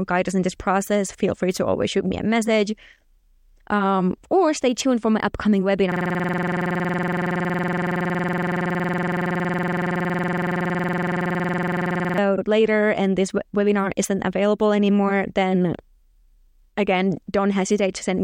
guidance in this process feel free to always shoot me a message um, or stay tuned for my upcoming webinar. episode later and this webinar isn't available anymore, then again, don't hesitate to send